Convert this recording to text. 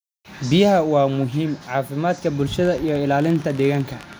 Biyaha waa muhiim caafimaadka bulshada iyo ilaalinta deegaanka.